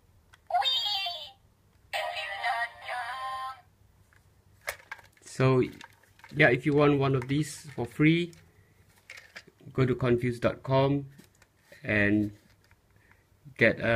so yeah if you want one of these for free go to confused.com and get